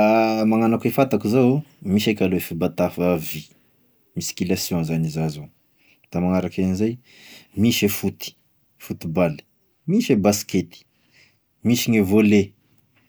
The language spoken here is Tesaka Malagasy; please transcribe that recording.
Magnano akoa fantako zao e, misy eka aloha e fitaba f- vy, musculation zany iza zao, da magnaraky agnzay, misy a foty, football, misy e baskety, misy gne volley,